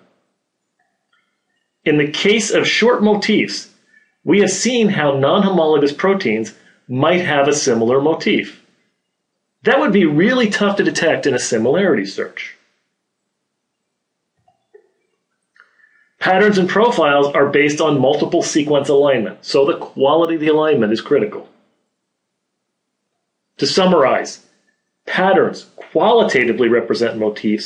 In the case of short motifs, we have seen how non homologous proteins might have a similar motif. That would be really tough to detect in a similarity search. Patterns and profiles are based on multiple sequence alignment, so the quality of the alignment is critical. To summarize, patterns qualitatively represent motifs,